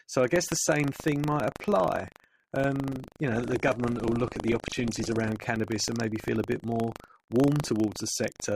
So I guess the same thing might apply. Um, you know, the government will look at the opportunities around cannabis and maybe feel a bit more warm towards the sector.